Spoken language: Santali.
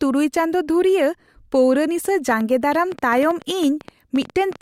᱖ ᱪᱟᱸᱫᱳ ᱫᱷᱩᱨᱤᱭᱟᱹ ᱯᱟᱹᱣᱨᱟᱹ ᱱᱤᱥᱟ ᱡᱟᱸᱜᱮ ᱫᱟᱨᱟᱢ ᱛᱟᱭᱚᱢ ᱤᱧ ᱢᱤᱫᱴᱟᱝ